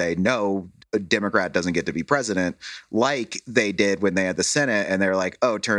say, no, a Democrat doesn't get to be president, like they did when they had the Senate. And they're like, oh, turns